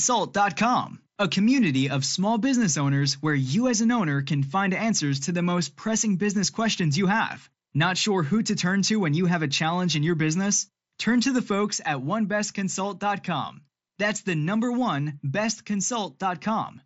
onebestconsult.com, a community of small business owners where you as an owner can find answers to the most pressing business questions you have. Not sure who to turn to when you have a challenge in your business? Turn to the folks at onebestconsult.com. That's the number one bestconsult.com,